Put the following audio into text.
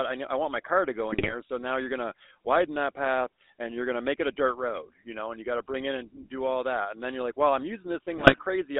i i want my car to go in here so now you're going to widen that path and you're going to make it a dirt road you know and you got to bring in and do all that and then you're like well i'm using this thing like crazy